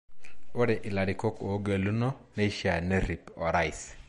Ore ilarikok oogeluno neishiaa nerip Orais.